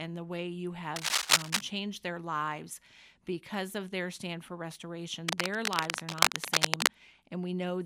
and the way you have um, changed their lives because of their stand for restoration. Their lives are not the same. And we know